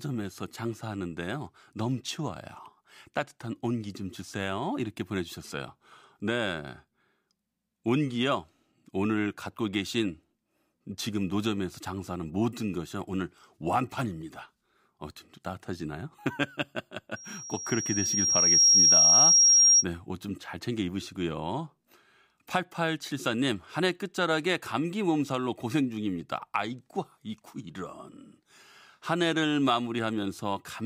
노점에서 장사하는데요. 넘무 추워요. 따뜻한 온기 좀 주세요. 이렇게 보내주셨어요. 네, 온기요. 오늘 갖고 계신 지금 노점에서 장사하는 모든 것이 오늘 완판입니다. 어, 좀 따뜻해지나요? 꼭 그렇게 되시길 바라겠습니다. 네, 옷 좀 잘 챙겨 입으시고요. 8874님, 한 해 끝자락에 감기 몸살로 고생 중입니다. 아이쿠, 아이쿠, 이런. 한 해를 마무리하면서